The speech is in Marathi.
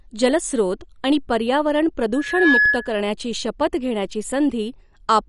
जलस्रोत आणि पर्यावरण प्रदूषणमुक्त करण्याची शपथ घेण्याची संधी आपण